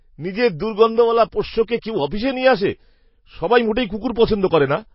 নিজের দুর্গন্ধওয়ালা পোষ্যকে কেউ অফিসে নিয়ে আসে? সবাই মোটেই কুকুর পছন্দ করে না।